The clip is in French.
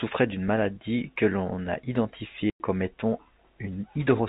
souffrait d'une maladie que l'on a identifiée comme étant une